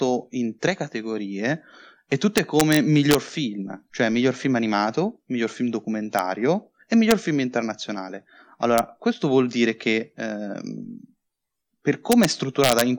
in tre categorie e tutte come miglior film, cioè miglior film animato, miglior film documentario e miglior film internazionale. Allora, questo vuol dire che eh, per come è strutturata in